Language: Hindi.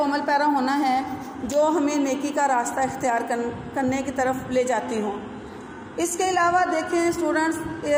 अमल पैरा होना है जो हमें नेकी का रास्ता इख्तियार करने की तरफ ले जाती हों इसके अलावा देखें स्टूडेंट्स